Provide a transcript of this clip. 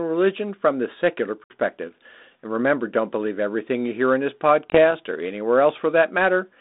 and religion from the secular perspective. And remember, don't believe everything you hear in this podcast or anywhere else for that matter